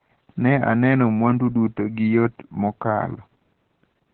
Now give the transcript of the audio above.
Ne aneno mwandu duto gi yot mokalo.